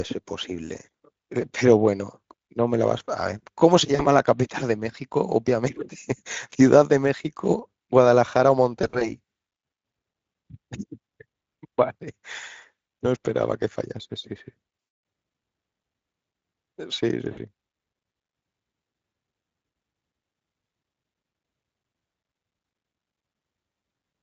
ser posible. Eh, Pero bueno, no me la vas a ver. ¿Cómo se llama la capital de México? Obviamente. Ciudad de México, Guadalajara o Monterrey. Vale. No esperaba que fallase. Sí, sí. Sí, sí, sí.